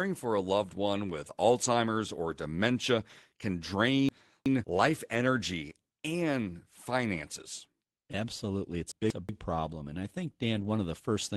for a loved one with Alzheimer's or dementia can drain life energy and finances. Absolutely. It's a big problem. And I think, Dan, one of the first